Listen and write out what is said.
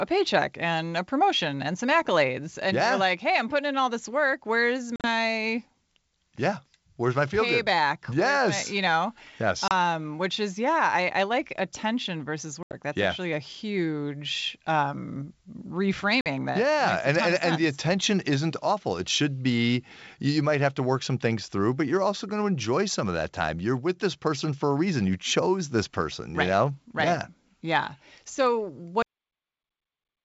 a paycheck and a promotion and some accolades. And Yeah. you're like, hey, I'm putting in all this work. Where's my Yeah. Where's my field? payback? Yes. my- you know? Yes. Um, which is, yeah, I, I like attention versus work. That's Yeah. actually a huge um, reframing that. yeah. makes And, and, and the attention isn't awful. It should be, you you might have to work some things through, but you're also going to enjoy some of that time. You're with this person for a reason. You chose this person, Right. you know? Right. Yeah. Yeah. So what